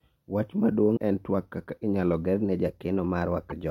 wach maduong' en twak kaka inyalo ger ne jakeno marwa